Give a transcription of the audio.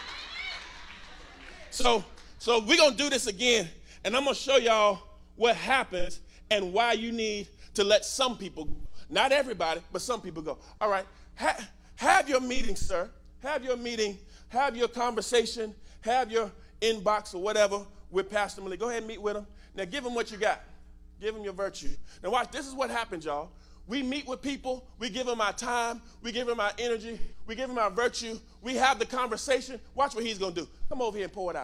So, so we're gonna do this again, and I'm gonna show y'all what happens and why you need to let some people Not everybody, but some people go. All right. Ha have your meeting, sir. Have your meeting. Have your conversation have your inbox or whatever with Pastor Malik. Go ahead and meet with him. Now give him what you got. Give him your virtue. Now watch, this is what happens, y'all. We meet with people, we give them our time, we give them our energy, we give them our virtue, we have the conversation. Watch what he's gonna do. Come over here and pour it out.